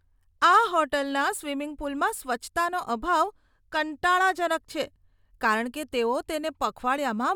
આ હોટલના સ્વિમિંગ પૂલમાં સ્વચ્છતાનો અભાવ કંટાળાજનક છે, કારણ કે તેઓ તેને પખવાડિયામાં